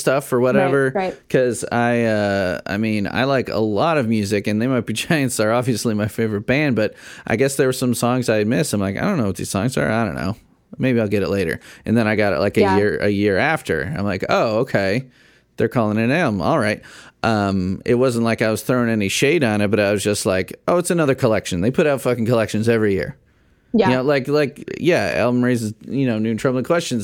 stuff or whatever right because right. i uh i mean i like a lot of music and they might be giants are obviously my favorite band but i guess there were some songs i had missed i'm like i don't know what these songs are i don't know maybe i'll get it later and then i got it like a yeah. year a year after i'm like oh okay they're calling it M. All right. Um, it wasn't like I was throwing any shade on it, but I was just like, oh, it's another collection. They put out fucking collections every year. Yeah. You know, like like yeah, album raises, you know, new and troubling questions.